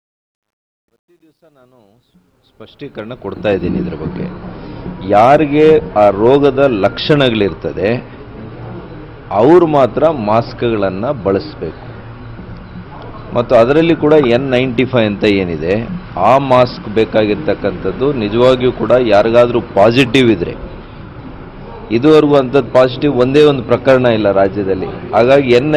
ಬಹಳ ಪ್ರತಿ ದಿವಸ ನಾನು ಸ್ಪಷ್ಟೀಕರಣ ಕೊಡ್ತಾ ಇದ್ದೀನಿ ಇದ್ರ ಬಗ್ಗೆ ಯಾರಿಗೆ ಆ ರೋಗದ ಲಕ್ಷಣಗಳಿರ್ತದೆ ಅವರು ಮಾತ್ರ ಮಾಸ್ಕ್ಗಳನ್ನು ಬಳಸಬೇಕು ಮತ್ತು ಅದರಲ್ಲಿ ಕೂಡ ಎನ್ ನೈಂಟಿ ಫೈವ್ ಅಂತ ಏನಿದೆ ಆ ಮಾಸ್ಕ್ ಬೇಕಾಗಿರ್ತಕ್ಕಂಥದ್ದು ನಿಜವಾಗಿಯೂ ಕೂಡ ಯಾರಿಗಾದರೂ ಪಾಸಿಟಿವ್ ಇದ್ರೆ ಇದುವರೆಗೂ ಅಂಥದ್ದು ಪಾಸಿಟಿವ್ ಒಂದೇ ಒಂದು ಪ್ರಕರಣ ಇಲ್ಲ ರಾಜ್ಯದಲ್ಲಿ ಹಾಗಾಗಿ ಎನ್